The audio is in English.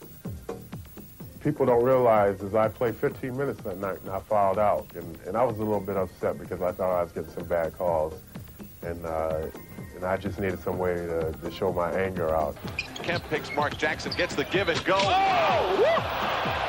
People don't realize is I played 15 minutes that night and I fouled out. And, and I was a little bit upset because I thought I was getting some bad calls and uh, and I just needed some way to, to, show my anger out. Kemp picks Mark Jackson, gets the give and go. Oh!